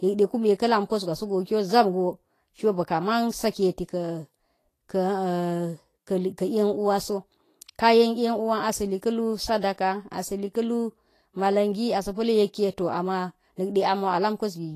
yek de kune ka̱ lam kosawa sogo kyo zam go bika mau saketi ka yanu wa so, kayeniu wa asa lika̱ in sadaka asalikalu malangi asa pal yekke to amma na de alam kos